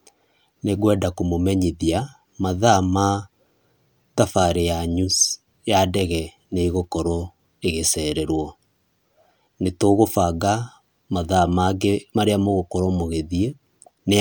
nĩngwenda kũmũmenyithia mathaa ma thabarĩ yanyu ya ndege nĩ gũkorwo igĩcererwo. Nĩtũgũbanga mathaa mangĩ marĩa mũgũkorwo mũgĩthiĩ,